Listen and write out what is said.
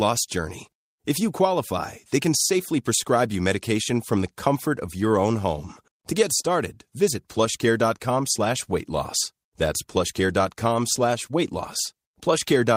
loss journey. If you qualify, they can safely prescribe you medication from the comfort of your own home. To get started, visit plushcare.com slash weight loss. That's plushcare.com slash weight loss. Plushcare.com